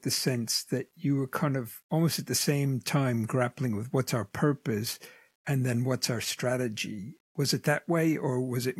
the sense that you were kind of almost at the same time grappling with what's our purpose and then what's our strategy. Was it that way, or was it